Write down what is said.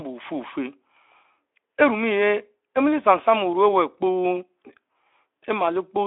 ebu wufefen erumych imilie prampsam ome wen kpo, emalokpo